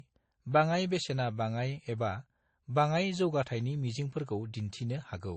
बाङाइ बेसेना बाङाइ एबा बाङाइ जोगाथाइनि मिजिंफोरखौ दिन्थिनो हागौ।